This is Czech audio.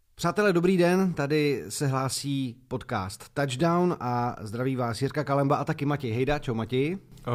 Přátelé, dobrý den, tady se hlásí podcast Touchdown a zdraví vás Jirka Kalemba a taky Matěj Hejda. Čau Matěj. Ahoj